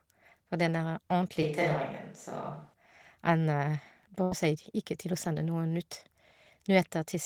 Fordi han er ordentlig tenåringen, så han bryr seg t ikke til å sende noe nytt nyheter til